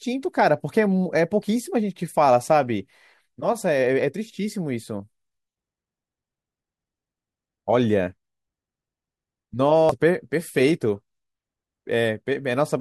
extinto, cara, porque é, mu- é pouquíssima gente que fala, sabe? Nossa, é, é tristíssimo isso. Olha, nossa, per- perfeito. É, per- é, nossa,